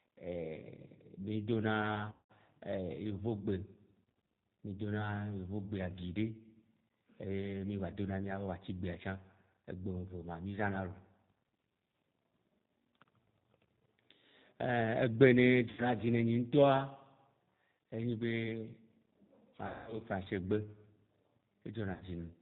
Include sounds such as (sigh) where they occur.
(hesitation) mì dona yevugbe viɖe, ye mì va dona mìabe woaci gbea. Egbewo me eve ma mì zãna loo. (hesitation) Egbe ne dzɔna dzi na nye ŋtɔa, ye nye be ma frãse gbe, edzɔna dzi num